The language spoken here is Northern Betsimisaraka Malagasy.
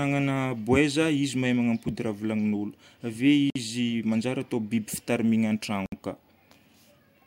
agnanana boeza, izy mahay manampody raha volagnin'olo. Ave izy manjary atao biby fitarimiana an-tragno koa.